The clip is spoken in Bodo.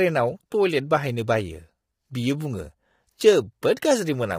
ट्रेनआव टयलेट बाहायनो बायो", बियो बुङो, "जोबोद गाज्रि